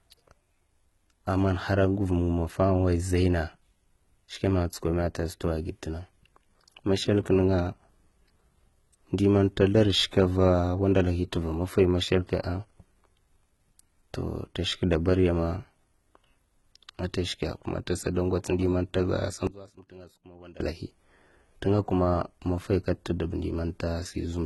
aman nhara nguv mu maffa an'woya zaina skweme an ntsukwoma tagadsa nto agide ntena mashalak nenga ndi man nta zlar shke va wandalahi ntuva maffa mashalakka'n ah to nta shke da baryama ata shke kuma nta sa dow ngwoche ndi man nzawa sema ntenga sa kuma wamdalahi ntenga kuma maffai nkat nte dub ndi man nta sui zoum